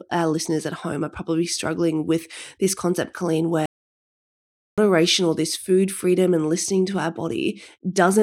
our listeners listeners at home are probably struggling with this concept, Colleen, where moderation or this food freedom and listening to our body doesn't